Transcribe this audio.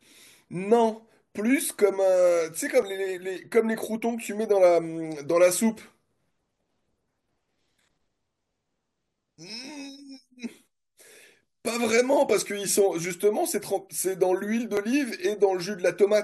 Non, plus comme un, tu sais comme les, les- comme les croutons que tu mets dans la hum, dans la soupe. Hmm, Pas vraiment parce qu'ils sont justement c'est trem- c'est dans l'huile d'olive et dans le jus de la tomate.